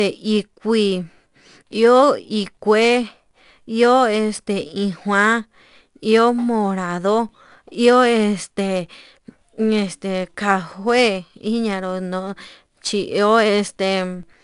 ikuui iho iiho kue iho este njua iho morado iho este este ka'a njue iñanró no'o chi iho este